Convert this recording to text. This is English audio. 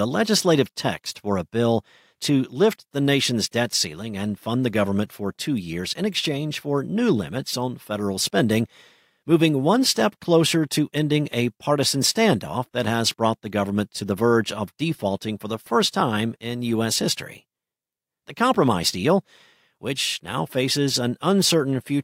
the legislative text for a bill to lift the nation's debt ceiling and fund the government for two years in exchange for new limits on federal spending, moving one step closer to ending a partisan standoff that has brought the government to the verge of defaulting for the first time in U.S. history. The compromise deal which now faces an uncertain future